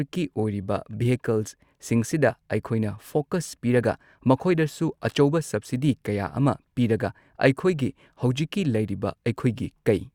ꯑꯣꯏꯔꯤꯕ ꯚꯦꯍꯤꯀꯜꯁꯤꯡꯁꯤꯗ ꯑꯩꯈꯣꯏꯅ ꯐꯣꯀꯁ ꯄꯤꯔꯒ ꯃꯈꯣꯏꯗꯁꯨ ꯑꯆꯧꯕ ꯁꯕꯁꯤꯗꯤ ꯀꯌꯥ ꯑꯃ ꯄꯤꯔꯒ ꯑꯩꯈꯣꯏꯒꯤ ꯍꯧꯖꯤꯛꯀꯤ ꯂꯩꯔꯤꯕ ꯑꯩꯈꯣꯏꯒꯤ ꯀꯩ